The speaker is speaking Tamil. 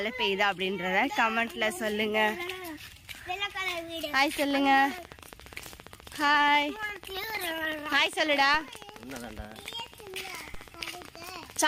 மழை பெய்யுது அப்படின்றத கமெண்ட்டில் சொல்லுங்கள் ஹாய் சொல்லுங்க ஹாய் ஹாய் சொல்லுடா